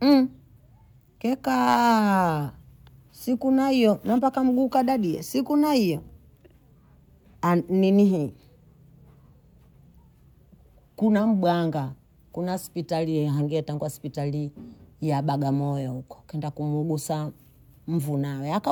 kekaaa siku na hiyo namba kamguu kadadiye, siku na hiya ani- nihii kuna mbwanga, kuna spitali iye hange tangwa spitalii ya bagamoyo huko, kenda kumuugusa mvu nawe